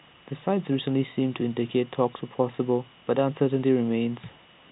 the sides recently seemed to indicate talks were possible but the uncertainty remains